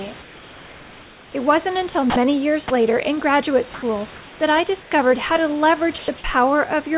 game. It wasn't until many years later in graduate school that I discovered how to leverage the power of your